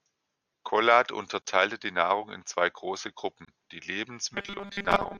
Kollath unterteilte die Nahrung in zwei große Gruppen: die „Lebensmittel“ und die